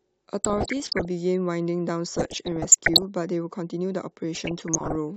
authorities will begin winding down search and rescue but they will continue the operation tomorrow